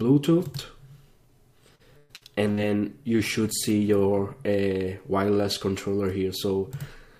Bluetooth, and then you should see your uh, wireless controller here so